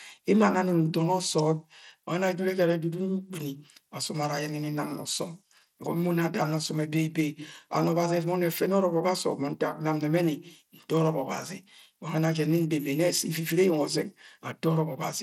emo anani ndomo sọọd. Wange ena jẹ ẹdudu ẹjara ẹdudu yẹ ngbini asọm ana ayẹnẹni nana na ọsọm ana anẹnẹni nana na ọsọm. Emo nẹ ada na ọsọm ebeibei md ọbazi ẹboni ẹfẹni ọrọbo ja sọọd ntak nam nẹmeni nto ọrọbọ ja sọọd ntak nam nẹmẹni nto ọrọbọ ọbazi wa nwe ena jẹ nni ndẹngi se iviviri eyens ọzẹns ato ọrọbo ọbazi